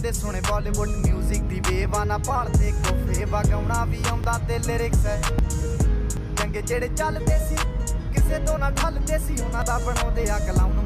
ਦੇ ਸੋਹਣੇ ਬਾਲੀਵੁੱਡ 뮤직 ਦੀ ਬੇਵਾਨਾ ਆ ਤੇ ਭਾਲਦੇ ਕੋਫੇ ਵਗਾਉਣਾ ਵੀ ਆਉਂਦਾ ਤੇ ਲਿਰਿਕਸ ਹੈ ਚੰਗੇ ਜਿਹੜੇ ਚੱਲਦੇ ਸੀ ਕਿਸੇ ਤੋਂ ਨਾ ਢਲਦੇ ਸੀ ਉਹਨਾਂ ਦਾ ਬਣਾਉਂਦੇ ਆ ਕਲਾਉਣ